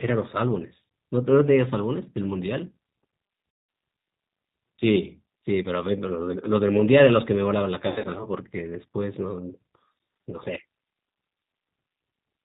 era los álbumes. ¿No, te- no tenías álbumes del mundial? Sí, sí, pero, ve, pero los, del, los del Mundial eran los que me volaban la cabeza, ¿no? Porque después no, no sé.